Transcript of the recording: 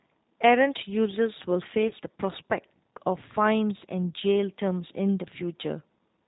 errant users will face the prospect of fines and jail terms in the future